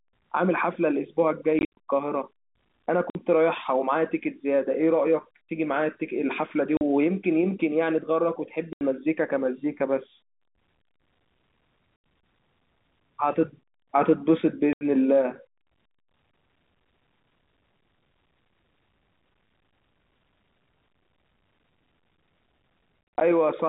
عامل حفلة الأسبوع الجاي في القاهرة أنا كنت رايحها ومعايا تيكت زيادة إيه رأيك تيجي معايا التيك- الحفلة دي ويمكن يمكن يعني تغرك وتحب المزيكا كمزيكا بس هتت... هتتبسط بإذن الله أيوة يا